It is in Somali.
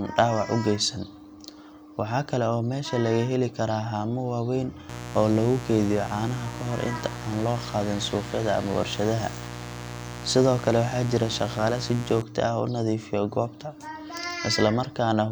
dhaawac u geysan. Waxa kale oo meesha laga heli karaa haamo waaweyn oo lagu keydiyo caanaha ka hor inta aan loo qaadin suuqyada ama warshadaha. Sidoo kale, waxaa jira shaqaale si joogto ah u nadiifiya goobta, isla markaana